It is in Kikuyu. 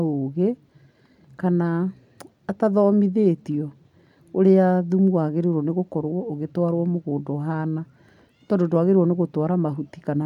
ũgĩ kana atathomithĩtio ũrĩa thumu wagĩrĩirwo nĩ gũkorwo ũgĩtwarwo mũgũnda ũhana, tondũ ndwagĩrĩirwo nĩ gũtwara mahuti kana